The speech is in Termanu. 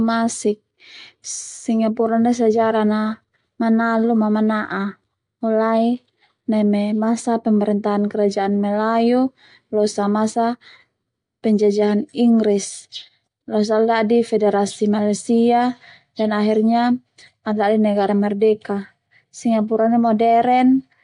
tumasik Singapura ndia sejarana Manalu ma mana'a mulai neme masa pemerintahan kerajaan Melayu losa masa penjajahan Inggris losa ala dadi federasi Malaysia dan akhirnya ala dadi negara merdeka Singapura ndia moderen